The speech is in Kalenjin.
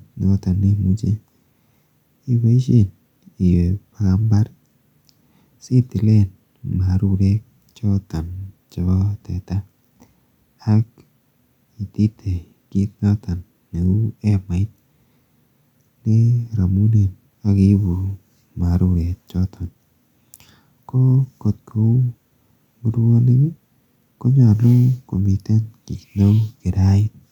koimuch ih iwe baka imbar ih sitilen marurek choton chebo teta akitite kit noton neuu emait neraminen akiibu marurek choton ko kot kouu nguronik ihkonyalu itinye kirait.